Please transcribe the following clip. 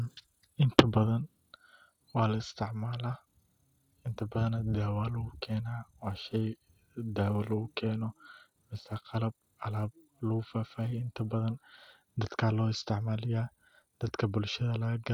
inta badan waa la isticmaala daawa ayaa lagu keena, inta badan dadka bulshada ayaa laga gadaa, inta badan dadka ayaa laga